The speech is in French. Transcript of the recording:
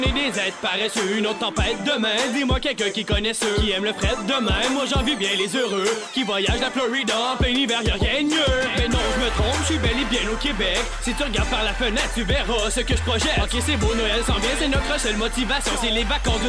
est des pareil paresseux, une autre tempête demain. Dis-moi quelqu'un qui connaît ceux qui aime le fret demain. Moi j'en vis bien les heureux qui voyagent à Floride en plein hiver, rien de mieux. Mais non, je me trompe, je suis bel et bien Québec. Si tu regardes par la fenêtre, tu verras ce que je projette. Ok, c'est beau, Noël sans vient, c'est notre seule motivation. C'est les vacances, deux